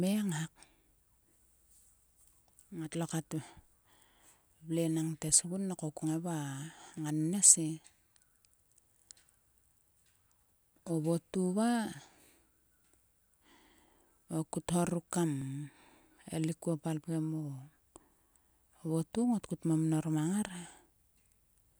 ngmeng hak. Ngatlo kat vle enang tesgun ko kngai vua ngannes e. O votu va o kut hor ruk kam elik kuo palpgem o votu ngot kut momnor mang ngar he.